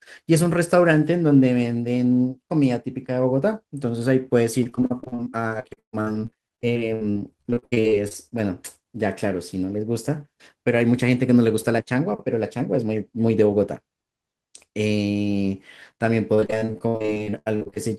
y es un restaurante en donde venden comida típica de Bogotá. Entonces ahí puedes ir como a, com- a que coman em, lo que es, bueno, ya claro, si no les gusta, pero hay mucha gente que no le gusta la changua, pero la changua es muy, muy de Bogotá. Eh, también podrían comer algo que se